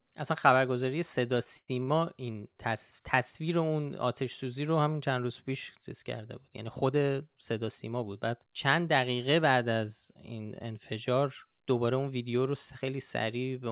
اصلا خبرگزاری صدا سیما این تص... تصویر اون آتش سوزی رو همین چند روز پیش تست کرده بود یعنی خود صدا سیما بود بعد چند دقیقه بعد از این انفجار دوباره اون ویدیو رو خیلی سریع به